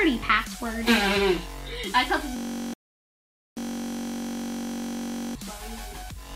password? I thought this was